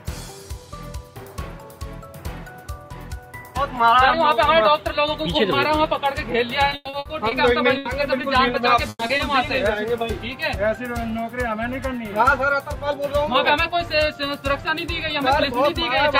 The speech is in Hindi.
वहाँ पे हमारे डॉक्टर लोगों को मारा वहाँ पकड़ के इन लोगों को ठीक है भागे वहाँ ठीक है ऐसी नौकरी हमें नहीं करनी वहाँ पे हमें कोई सुरक्षा नहीं दी गई हमें पुलिस नहीं दी गई